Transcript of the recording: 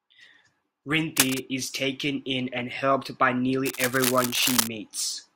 Rinthy is taken in and helped by nearly everyone she meets.